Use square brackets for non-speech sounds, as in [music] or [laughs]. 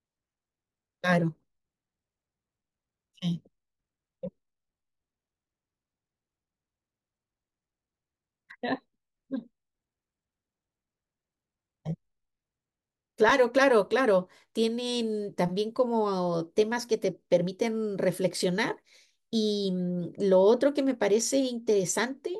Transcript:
claro. sí. [laughs] Claro, claro, claro. Tienen también como temas que te permiten reflexionar y mm, lo otro que me parece interesante